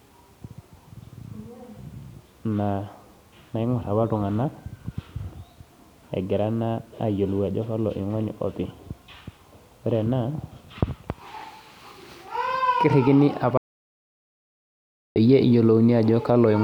naing'or apaa iltung'anak egira ayiolou aajo kalo aingoni opi ore ena